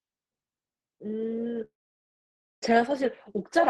음, 제가 사실 옥자를